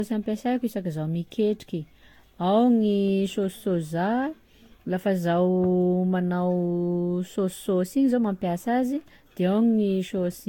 ampiasaiko isaky zaho miketriky: ao gny saosy sôza, lafa zaho manao saosisaosy igny zô mampiasa azy, de ao gny saosy